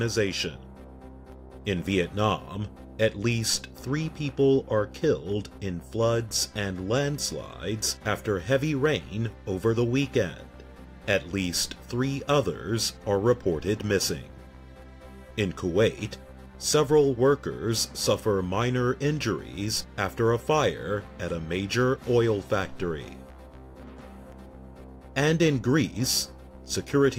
organization. In Vietnam, at least three people are killed in floods and landslides after heavy rain over the weekend. At least three others are reported missing. In Kuwait, Several workers suffer minor injuries after a fire at a major oil factory. And in Greece, security